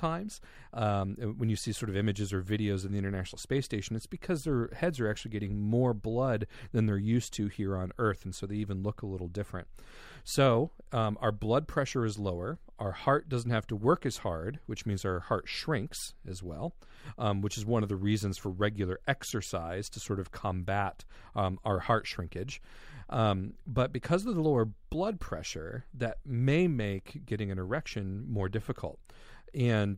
sometimes. Um, when you see sort of images or videos of the International Space Station, it's because their heads are actually getting more blood than they're used to here on Earth, and so they even look a little different. So um, our blood pressure is lower. Our heart doesn't have to work as hard, which means our heart shrinks as well, um, which is one of the reasons for regular exercise to sort of combat um, our heart shrinkage. Um, but because of the lower blood pressure, that may make getting an erection more difficult. And